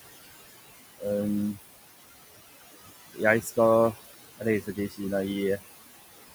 Jeg skal reise til Kina i